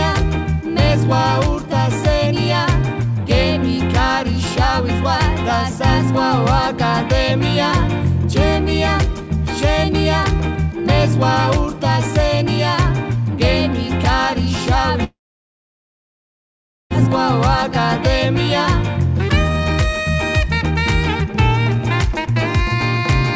მე ზღვა ურთასენია გემი კარი შავი ზღვა და საზღვაო აკადემია ჩემია ჩემია მე ზღვა ურთასენია